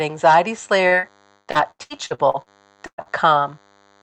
anxietyslayer.teachable.com.